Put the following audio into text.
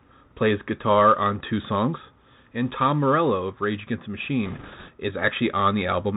plays guitar on two songs, and Tom Morello of Rage Against the Machine is actually on the album